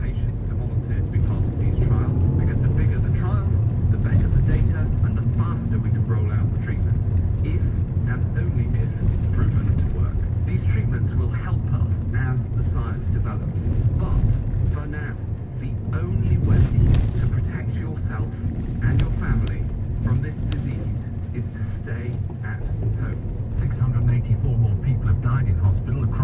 patients to volunteer to be part of these trials because the bigger the trials, the better the data and the faster we can roll out